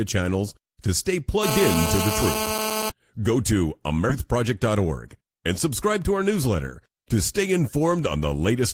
channels to stay plugged in to the truth. Go to americantruthproject.org and subscribe to our newsletter to stay informed on the latest